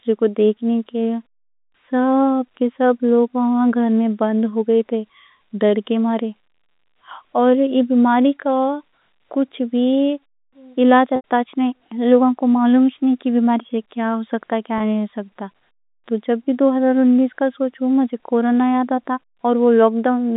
دوسری کوں دیکھنے کے۔ سب کے سب لوگاں وہاں گھر میں بند ہو گئے تھے ڈر کے مارے۔ اور یہ بیماری کا کچھ بھی علاج اتّا چھنے، لوگوں کو معلوم چھنے کہ بیماری سے کیا ہو سکتا، کیا نہیں ہو سکتا۔ تو جب بھی 2019 کا سوچوں، مجھے کورونا یاد آتا، اور وہ